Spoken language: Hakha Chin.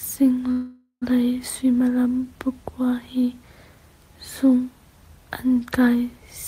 Zinglei suimilam pakua hi zung an kai